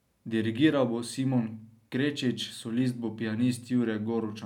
Dirigiral bo Simon Krečič, solist bo pianist Jure Goručan.